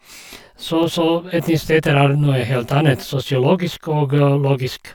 så Så etnisiteter er noe helt annet, sosiologisk og logisk.